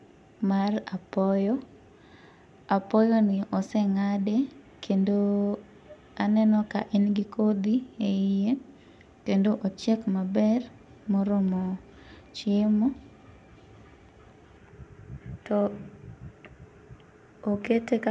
mar apoyo, apoyoni oseng'adi kendo aneno ka en gi kodhi e iye. Kendo ochiek maber moromo chiemo to okete